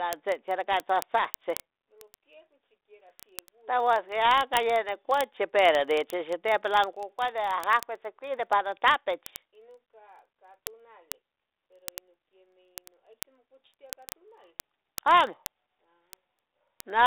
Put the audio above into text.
pilantzitzin ca tzatzahtzih, pero que niquiera seguro, peua siahca ya nicochi pero nechihxitiah in pilancoconeh, ahahcotzicuini ipa notlapich, ino ca, ca tunali pero ino quemeh ino, es que, tomochtiya ica tunali? amo, ha, neh